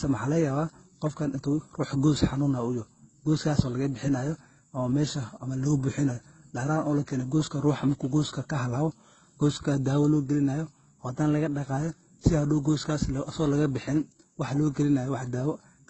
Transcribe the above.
mxaa laga yaaba qofkan inuu ruux goos xanuunayo uu yaho gooskaas oo laga bixinaayo ama loo buxinaayo gooska ruuxa marku gooska kahalaabo gooska daawo loo galinaayo oo hadana loo daqaayo si hadoow gooskaas asago laga bixinin waxaa loo galinayo daawo